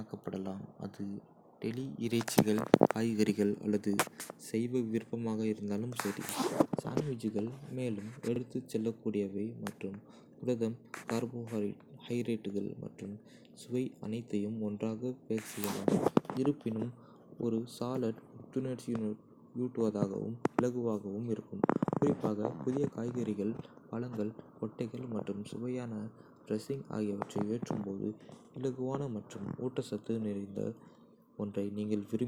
தனிப்பயனாக்கப்படலாம்-அது டெலி இறைச்சிகள், காய்கறிகள் அல்லது சைவ விருப்பமாக இருந்தாலும் சரி. சாண்ட்விச்கள் மேலும் எடுத்துச் செல்லக்கூடியவை மற்றும் புரதம், கார்போஹைட்ரேட்டுகள் மற்றும் சுவை அனைத்தையும் ஒன்றாகப் பேக் செய்யலாம். இருப்பினும், ஒரு சாலட் புத்துணர்ச்சியூட்டுவதாகவும், இலகுவாகவும் இருக்கும், குறிப்பாக புதிய காய்கறிகள், பழங்கள், கொட்டைகள் மற்றும் சுவையான டிரஸ்ஸிங் ஆகியவற்றை ஏற்றும்போது. இலகுவான மற்றும் ஊட்டச்சத்து நிறைந்த ஒன்றை நீங்கள்